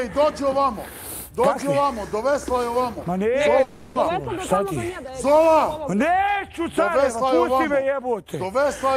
dođi ovamo. Dok je ovamo, dovesla je ovamo. Ma ne, Zola. šta ti? Zola! Neću, care, pusti me jebote. Dovesla